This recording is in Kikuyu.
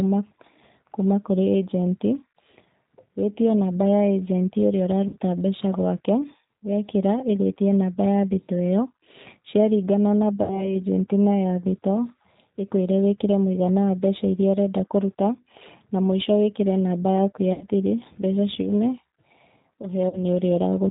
kuma kũrĩ ajenti. Wĩtio namba ya ajenti ũrĩa ũraruta mbeca gũake, wĩkĩra ĩgũĩtĩe namba ya thitoo ĩyo, ciaringana namba ajenti na thitoo ĩkũĩre wĩkĩre mũigana wa mbeca iria ũrenda kũruta na mũico wĩkĩre namba yaku ya thiri, mbeca ciume, ũheo nĩ ũrĩa ũra